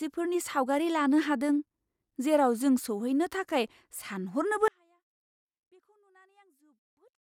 गेलेक्सिफोरनि सावगारि लानो हादों, जेराव जों सौहैनो थाखाय सानहरनोबो